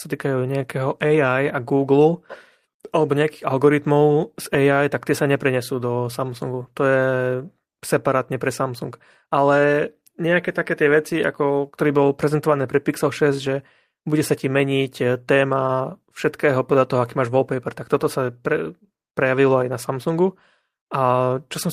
sa týkajú nejakého AI a Google, alebo nejakých algoritmov z AI, tak tie sa neprenesú do Samsungu. To je separátne pre Samsung. Ale nejaké také tie veci, ako, ktorý bol prezentované pre Pixel 6, že bude sa ti meniť eh, téma všetkého podľa toho, aký máš wallpaper, tak toto sa pre, prejavilo aj na Samsungu. A čo som